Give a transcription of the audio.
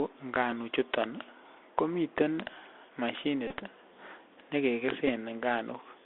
nganuchuton, komiten moshinit nekegesen nganuk,